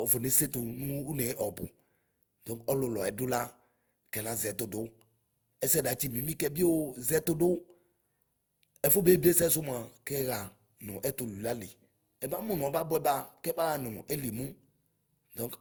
ofo nesetu nuu une ɔbʋ. Duk ɔlulu ɛdula, kɛnaʒɛtudu. Ɛsɛdi atsi nimie kɛ bioo ʒɛtudu. Ɛfobie ɛsɛsu mua kɛɣa nu ɛtululuia li, ɛbamu nu ɔbabu ɛba kɛbaɣa nu ɛlemʋ. Dɔŋk